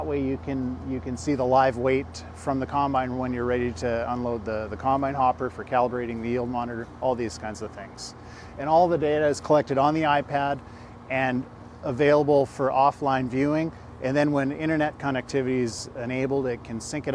way you can you can see the live weight from the combine when you're ready to unload the, the combine hopper for calibrating the yield monitor all these kinds of things and all the data is collected on the iPad and available for offline viewing and then when internet connectivity is enabled, it can sync it